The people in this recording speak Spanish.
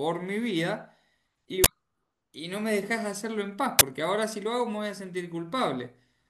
por mi vida y, y no me dejas hacerlo en paz, porque ahora si lo hago me voy a sentir culpable.